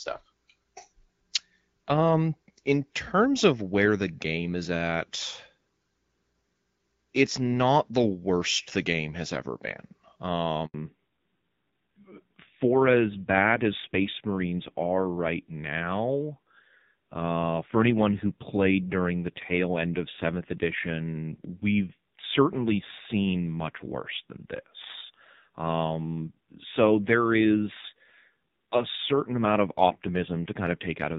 stuff. Um, in terms of where the game is at, it's not the worst the game has ever been. Um, for as bad as Space Marines are right now, uh, for anyone who played during the tail end of 7th edition, we've certainly seen much worse than this. Um, so there is a certain amount of optimism to kind of take out of